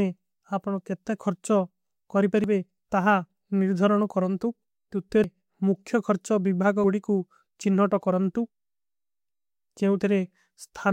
ଆପନୋ କେଟ୍ଟାଈ ଖର୍ଚ କରୀବେ ତହାଁ ନିର୍ଦ୍ଧରନୋ କରଂତୁ। ତୁତ୍ତେରେ ମୁଖ୍ଯ ଖର୍ଚ ଵିଭାଗ ଗୋଡୀ କୁ ଚିନ୍ଣାଟୋ କରଂତୁ ଜୈଂଵତେରେ ସ୍ଥାନୋ।